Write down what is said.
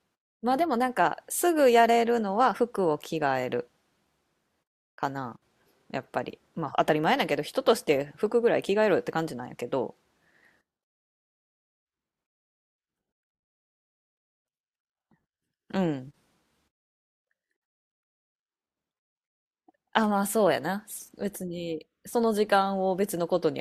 まあでもなんか、すぐやれるのは服を着替えるかな。やっぱり。まあ当たり前だけど、人として服ぐらい着替えろよって感じなんやけど。うん。あ、まあそうやな。別に、その時間を別のことに